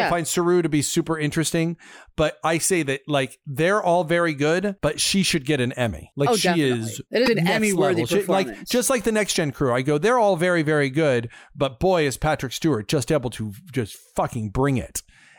yeah. find Saru to be super interesting, but I say that like they're all very good, but she should get an Emmy. Like oh, she is. It is an Emmy worthy performance. like just like the next gen crew, I go they're all very very good, but boy is Patrick Stewart just able to just fucking bring it